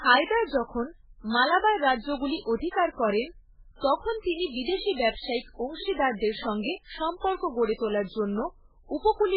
হায়দার যখন মালাবার রাজ্যগুলি অধিকার করেন, তখন তিনি বিদেশী ব্যবসায়িক অংশীদারদের সঙ্গে সম্পর্ক গড়ে তোলার জন্য উপকূলীয়